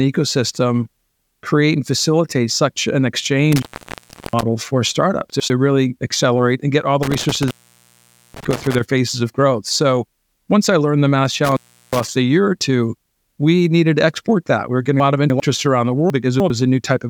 ecosystem create and facilitate such an exchange model for startups to really accelerate and get all the phases of growth. So once I learned the Mass Challenge after a year or two, we needed to export that. We were getting a lot of interest around the world because it was a new type of